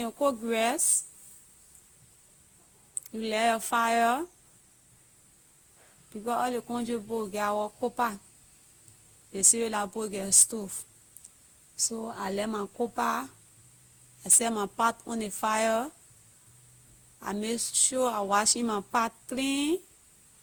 can cook rice. You light yor fire, becor us ley country people we geh our cook pot, ley civilized people geh stove. So I light my cook pot, I set my pot on ley fire I make sure I wash in my pot clean